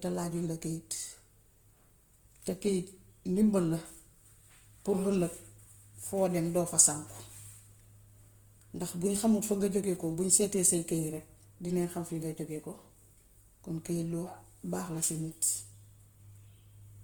te laajuñu la këyit, te këyit ndimbal la pour ëllëg foo dem doo fa sànku ndax bu ñu xamut fa nga jugeekoo buñ seetee say këyit rekk dinañ xam fi nga jugeekoo. Kon këyit lu baax la si nit.